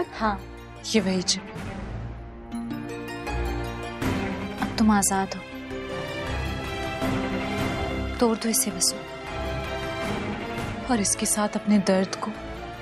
है हाँ ये वही चिप अब तुम आजाद हो तोड़ दो इसे बसो और इसके साथ अपने दर्द को